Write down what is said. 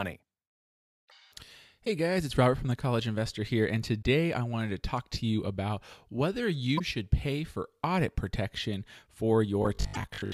Hey guys, it's Robert from The College Investor here, and today I wanted to talk to you about whether you should pay for audit protection for your tax